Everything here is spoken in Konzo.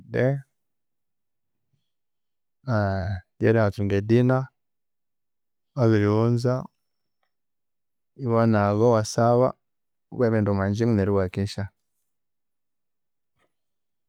day ryeri havinga e dinner wabiriwunza iwanaba iwasaba wukabya wabighenda omwangyingu neryu iwakesya